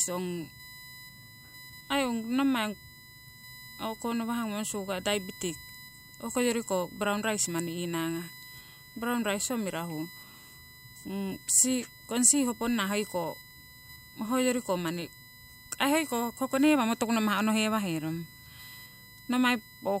ong aii ong nommai o'okonowah ngung sugar diabetic hokoyori ko braun rais manni inakahgung. Braun rais ho mirahu si ong siiho ponna hoiko hoyori ko aii hoko newamo aii manni toku namah onohe waherong. Nommai